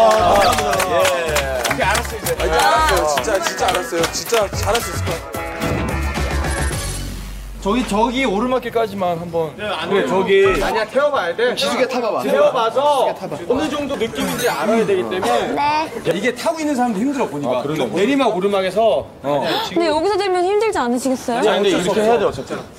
아 예. 알았어, 이제. 알았어요. 진짜, 진짜 알았어요. 진짜 잘할 수 있을 거야. 저기 저기 오르막길까지만 한번 네, 그래 저기 아니야 태워봐야 돼 기숙에 타봐봐 태워봐서 타봐. 어느 정도 느낌인지 알아야 되기 때문에 네. 이게 타고 있는 사람도 힘들어 보니까 아, 내리막 오르막에서 어. 어. 근데 여기서 들면 힘들지 않으시겠어요? 아니 근데 이렇게 해야 돼 어쨌든